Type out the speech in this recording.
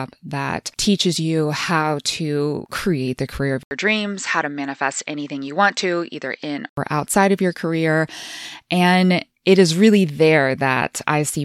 that teaches you how to create the career of your dreams, how to manifest anything you want to, either in or outside of your career. And it is really there that I see